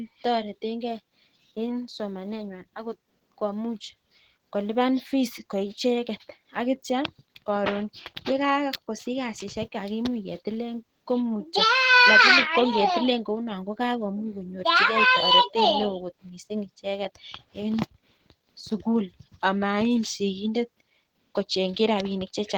chetareten gei en somanywan akot komuch koluban fees koicheken akitya Karon yikakosich kasinywan komuch ketilen lakini kongetilen kounon kokakomich konyorchigei taretet mising icheket en sukul amaim sikindet kochengin rabinik chechang